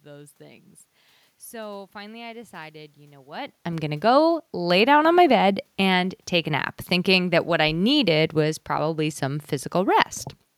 those things. So finally, I decided, you know what? I'm going to go lay down on my bed and take a nap, thinking that what I needed was probably some physical rest.